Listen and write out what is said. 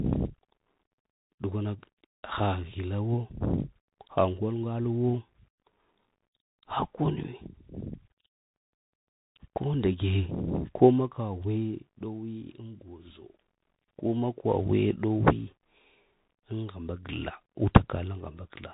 ɗughwan, ha hila wo, ha ŋaŋala wo, ha ko nuwi, ko ndage ko makwe we dowi yo gozo. Ko makwar we dori niwambakzla utaka laŋ hambakzla.